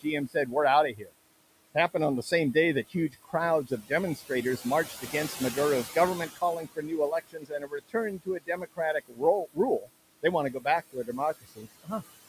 GM said, We're out of here. It happened on the same day that huge crowds of demonstrators marched against Maduro's government, calling for new elections and a return to a democratic ro- rule. They want to go back to a democracy. Uh-huh.